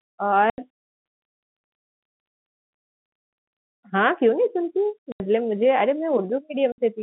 और हाँ क्यों नहीं सुनती गजलें मुझे अरे मैं उर्दू मीडियम से थी